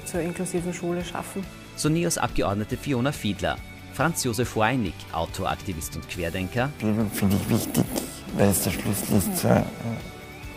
zur inklusiven Schule schaffen. Sonios Abgeordnete Fiona Fiedler. Franz Josef Weinig, Autor, Aktivist und Querdenker. Bildung finde ich wichtig, weil es der Schlüssel ist zur äh,